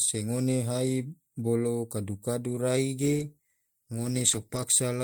se ngone hai bolo kadu-kadu rai ge ngone so paksa